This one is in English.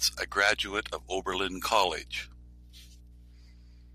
a graduate of Oberlin College.